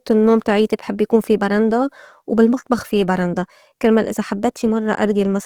النّوم تعيتي بحب يكون في برندا وبالمطبخ في برندا كرمال إذا حبّيت شي مرّة أرغل مسلاً